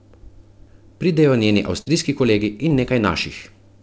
Pridejo njeni avstrijski kolegi in nekaj naših.